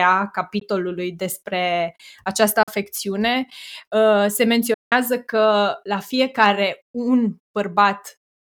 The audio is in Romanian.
capitolului despre această afecțiune uh, se menționează că la fiecare un bărbat